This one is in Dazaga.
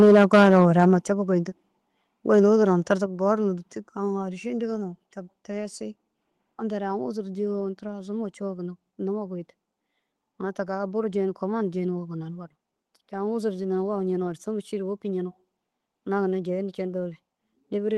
lila gala wode amma coppu goyindigi, goyindu udura na tirtig, boo di na dûtig, ãu êriša yindigaa na tegesiĩ, inda de ãu udur dîyoo, yunu tira azuma ciyoo ginna numa goyindig. Una te kaa budi jeeyinig, comãn jeeyinigoo ginna di gali. Te kee ãu udur diŋa na wawu njenoode, šomoši di wôki njenoode, una ginna jeeyindu cendoo de, lîbere